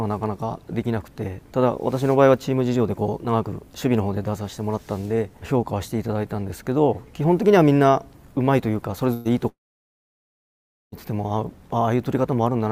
はなかなかできなくてただ私の場合はチーム事情でこう長く守備の方で出させてもらったんで評価はしていただいたんですけど基本的にはみんなうまいというかそれぞれいいとててもあああいう取り方もあるんだな